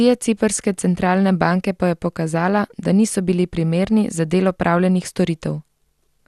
ciprske centralne banke pa je pokazala, da niso bili primerni za del opravljenih storitev.